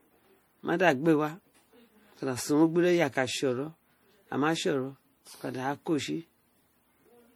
a ma da gbe wa mo ka da sãn ogho gbị ireye a ka dá tsi óró a ma tsi oro, a ki daá ko tsi